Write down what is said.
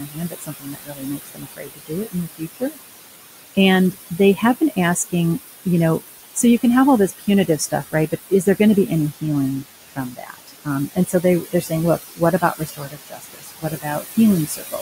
the hand, but something that really makes them afraid to do it in the future. And they have been asking, you know, so you can have all this punitive stuff, right? But is there going to be any healing from that? Um, and so they they're saying, look, what about restorative justice? What about healing circles?